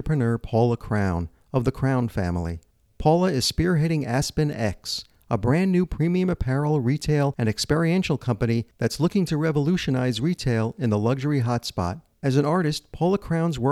entrepreneur Paula Crown of the Crown family. Paula is spearheading Aspen X, a brand new premium apparel, retail, and experiential company that's looking to revolutionize retail in the luxury hotspot. As an artist, Paula Crown's work